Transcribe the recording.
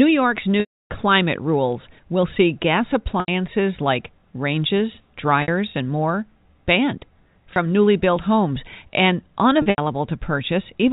New York's new climate rules will see gas appliances like ranges, dryers, and more banned from newly built homes and unavailable to purchase even